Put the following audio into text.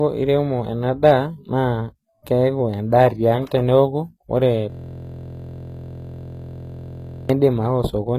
iremo ena daa, naa keeku endaa tiang teneoku. Wore iindim aawa osokoni,